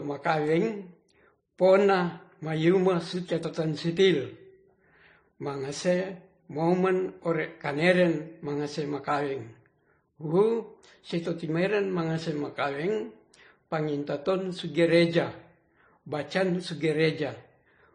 makaweng pona mayungma sukecatatan sipil mangase momen ore kaneren mangese makaweng huu sitotimeren mangase makaweng pangitoton sugereja bacan segereja.